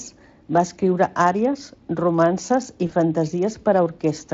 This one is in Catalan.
va escriure àries, romances fantasies per a orquestra.